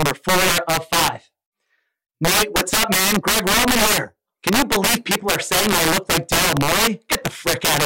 four of five. Nate, what's up, man? Greg Roman here. Can you believe people are saying I look like Daryl Morey? Get the frick out of